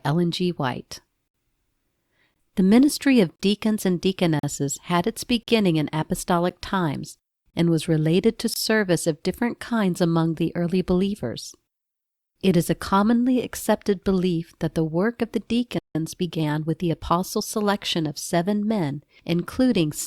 Ellen G. White. The ministry of deacons and deaconesses had its beginning in apostolic times and was related to service of different kinds among the early believers. It is a commonly accepted belief that the work of the deacons began with the apostles' selection of seven men, including